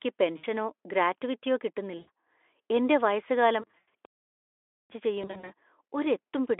പെൻഷനോ ഗ്രാറ്റുവിറ്റിയോ കിട്ടുന്നില്ല, എന്‍റെ വയസ്സുകാലം ചെയ്യുമെന്ന് ഒരു എത്തും